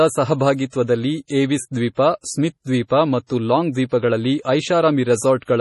ಸಹಭಾಗಿತ್ವದಲ್ಲಿ ಏವಿಸ್ ದ್ವೀಪ, ಸ್ಮಿತ್ ದ್ವೀಪ ಮತ್ತು ಲಾಂಗ್ ದ್ವೀಪಗಳಲ್ಲಿ ಐಷಾರಾಮಿ ರೆಸಾರ್ಟ್